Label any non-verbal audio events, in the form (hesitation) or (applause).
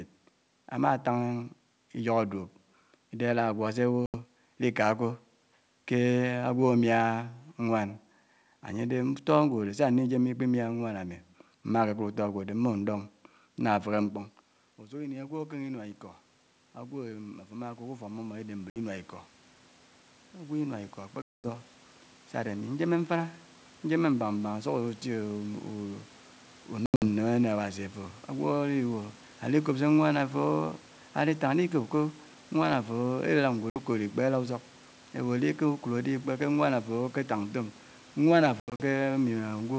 ámátáng iyòhò duòb. Idèhè álá gwó sè bò. li kaa kò kè ágwò ámià nwaán ánye dè utó ágwò dè sá ndi yèmè ikpi mĩà nwàn ámi, mà kè kud utò ágwò ádè mbòhò ndó na fèhè mkpòng usuk ini ágwò ákèng inuá ikó, ágwò áfò ámá kud k'ufòk ámmò mò ádè mbòn inuá ikó, ágwò inuá ikó ákpèkè dó sà ádè ámi njèmmè mfáná, njèmmè mbáng mbáng ásuk átiè (hesitation) anèmè nnèmè nè Áwási àfò ágwò àli bò ali kòb sè nwàan àfò aditàng á di kob kó nwaán áfò èlilàd nwèd ukòd ikpè, élád usòk ébò li kè ákud ádi ikpè kè nwàan àfò ákètáng ntòm nwaán àfò ákè mièm ágwò